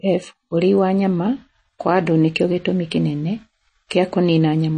wa nyama kwa andũ nĩkĩo gĩtũmi kĩnene kĩa kũnina nyamũ